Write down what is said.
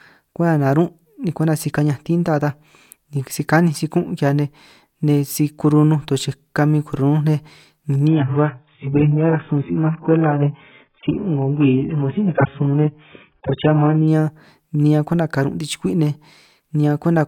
kwenta narun' ni kwenta si kañan tinta ta, ni si ka'ninj si-kún' ki'hia nej nej si kurununj to chej kamin kurununj nej, niñanj rruhua si bé min aránj sin' mán skwela nej sin' 'ngo ngwii sí nikaj sun nej, to chej maan niñan niñan kwenta karun' si-chukwi' nej ni'ñanj kwenta